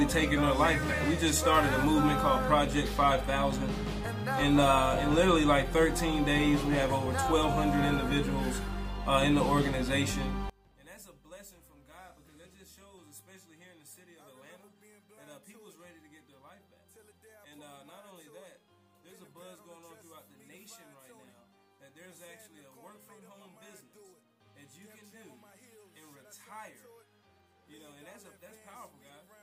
taking their life back. We just started a movement called Project 5000. And, uh, in literally like 13 days, we have over 1,200 individuals uh, in the organization. And that's a blessing from God because that just shows, especially here in the city of Atlanta, that uh, people's ready to get their life back. And uh, not only that, there's a buzz going on throughout the nation right now that there's actually a work from home business that you can do and retire. You know, and that's a, that's powerful, guy.